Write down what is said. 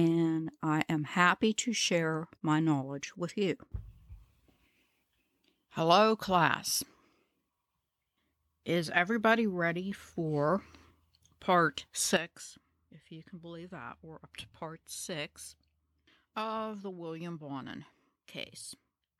and I am happy to share my knowledge with you. Hello, class. Is everybody ready for part six, if you can believe that? We're up to part six of the William Bonin case.